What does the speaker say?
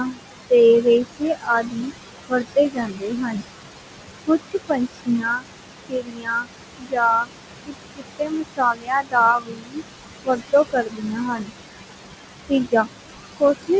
تے ریشے آدی ورتے جاندے ہن۔ کجھ پنچھی، کریاں جاں چپ چپے مسالیاں دا وی ورتوں کر دینے ہن۔ تیجا، کونسلا